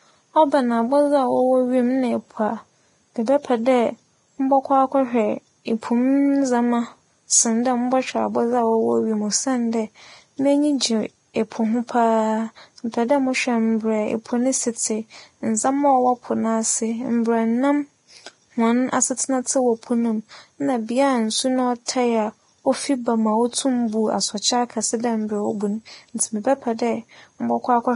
ͻba no abͻdze a wͻwͻ wimu na epo a, mebɛpɛ dɛ mobͻkͻ akͻhwɛ po mu ndzɛmba sen dɛ mobͻhwɛ abͻdze a wͻwͻ wimu osiandɛ, m'enyigye epo ho paa. Mepɛ dɛ mohwɛ mbrɛ epo no si tse, ndzɛmba a ͻwͻ po n'ase, mbrɛ enam hͻn asetsena tse wͻ po no mu nna bea a nsu no tae a ofi ba ma obu asorkye akɛse tse dɛ mbrɛ obu no. Ntsi mebɛpɛ dɛ mobͻkͻ akͻhwɛ